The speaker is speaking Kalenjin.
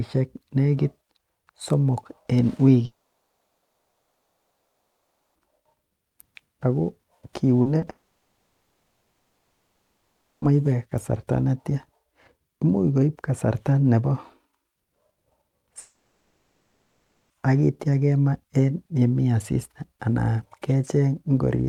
negit somok en wigit ago kiune komaibe kasarta netian. Imuch koib kasarta nebo aitia kema en yemii asista anan kecheng ingoriet